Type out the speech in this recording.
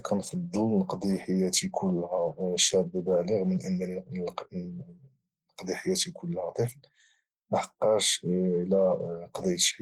كانفضل نقضي حياتي كلها شابه بالغ على انني نقضي حياتي كلها طفل لحقاش الا قضيت